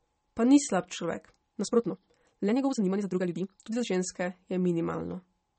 Pa ni slab človek, nasprotno, le njegovo zanimanje za druge ljudi, tudi za ženske, je minimalno.